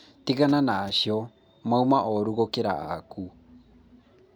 tigana na acio mauma ooru gũkĩra aaku